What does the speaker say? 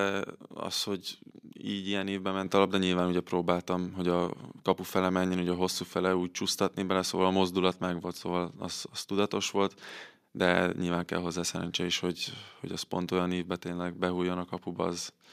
az, hogy így ilyen évben ment a labda, nyilván ugye próbáltam, hogy a kapu fele menjen, ugye a hosszú fele úgy csúsztatni bele, szóval a mozdulat meg volt, szóval az, az tudatos volt, de nyilván kell hozzá szerencse is, hogy, hogy az pont olyan évben tényleg behújjon a kapuba, az,